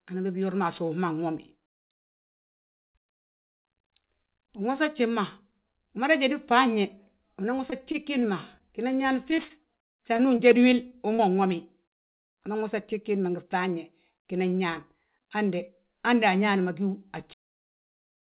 anan biyor mo a suuf ma anwomi. Ginwosa gjif ma, umada jédi fŧafñe, unan wosa gjif giindi ma, ginan ñaani fis. Jandu ujédi wil wi ma unwomi, anan wosa gjif giindi ma ngi fŧafñe, ginan ñaan, hande añaa ma gíw a